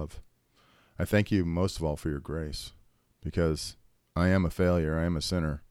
love. I thank you most of all for your grace because I am a failure, I am a sinner.